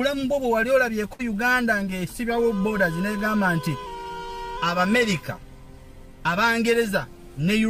bulamu bwo bwewali olabyeko uganda ngaesibyawo bodazi negamba nti abamerica abangereza ne